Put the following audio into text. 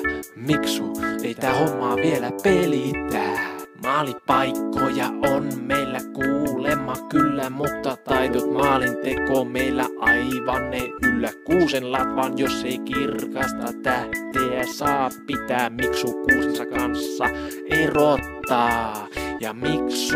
Miksu, ei tää hommaa vielä pelittää. Maalipaikkoja on meillä kuulemma kyllä, mutta taidot maalin teko meillä aivan ei yllä. Kuusen latvan, jos ei kirkasta tähteä saa pitää, miksu kuusensa kanssa erottaa. Ja miksu